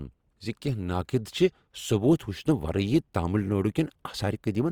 ز کینٛہہ ناقد چھ ثبوت وچھنہٕ ورٲے تامل ناڈوٗ کین آثار قٔدیمن